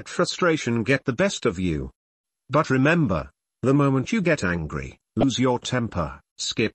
frustration get the best of you. But remember, the moment you get angry, lose your temper, skip,